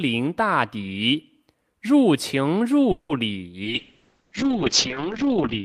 临大敌；入情入理，入情入